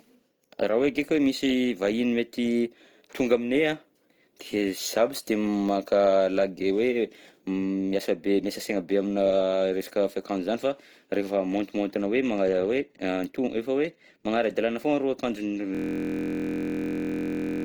Raha hoe ndreky hoe misy vahiny mety tonga aminay an, de zaho tsy de maka lagy hoe m- miasa be, miasa saigna be aminà resaka fiakanjo zany fa rehefa maontimaontina hoe ma- hoe an anto- efa hoe magnara-dalana foagna arô akanjo